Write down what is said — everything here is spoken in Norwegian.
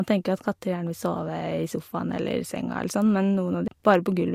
tenker jo at katter gjerne vil sove i sofaen eller senga eller sånn, men noen av bare på gulvet.